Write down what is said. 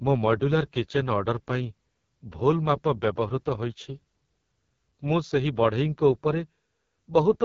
ମୋ modular kitchen order ପାଇଁ ଭୁଲ୍ ମାପ ବ୍ୟବହୃତ ହୋଇଛି, ମୁଁ ସେହି ବଢ଼େଇଙ୍କ ଉପରେ ବହୁତ